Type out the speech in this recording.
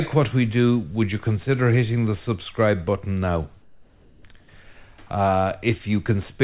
what we do, would you consider hitting the subscribe button now? Uh, if you can